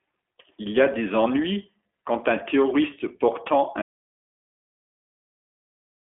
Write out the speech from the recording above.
Il a des ennuis quand un terroriste portant un